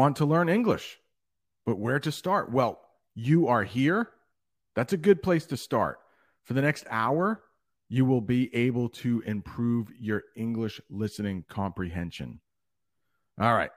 want to learn English, but where to start? Well, you are here. That's a good place to start. For the next hour, you will be able to improve your English listening comprehension. All right.